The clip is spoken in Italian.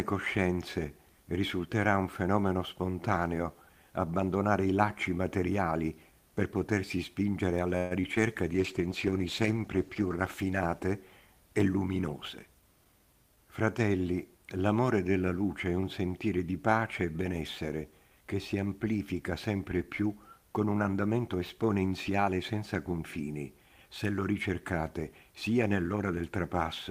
coscienze risulterà un fenomeno spontaneo abbandonare i lacci materiali per potersi spingere alla ricerca di estensioni sempre più raffinate e luminose. Fratelli, l'amore della luce è un sentire di pace e benessere che si amplifica sempre più con un andamento esponenziale senza confini, se lo ricercate sia nell'ora del trapasso